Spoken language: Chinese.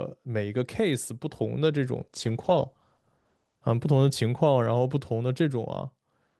每一个 case 不同的这种情况，嗯，不同的情况，然后不同的这种啊，